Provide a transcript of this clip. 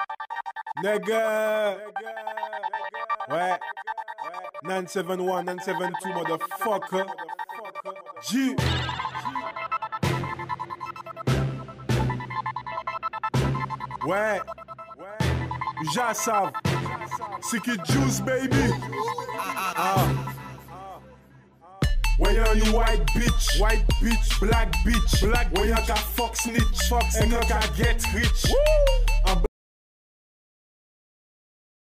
Nigga. Ouais. 971, 972, motherfucker. G. Ouais. Já sabe. Sick juice, baby. Ah. When you white bitch, white bitch, black bitch, black bitch. When you a fuck snitch, fuck snitch, and you a get rich. Woo! An